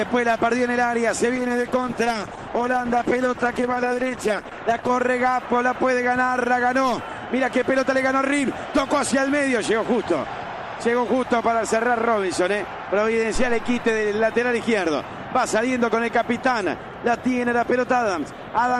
después la perdió en el área, se viene de contra. Holanda, pelota que va a la derecha, la corre Gapo, la puede ganar, la ganó. Mira qué pelota le ganó Rin. Tocó hacia el medio. Llegó justo. Llegó justo para cerrar Robinson. ¿eh? Providencial le quite del lateral izquierdo. Va saliendo con el capitán. La tiene la pelota Adams. Adams